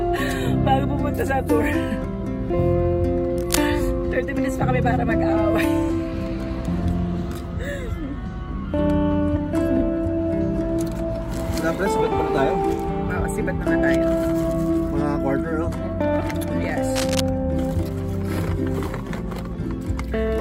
bago pumunta sa tour. 30 minutes pa kami para mag-away. Siyempre, sibat pa tayo. Oo, sibat na tayo. Mga quarter, no? Oh. Yes.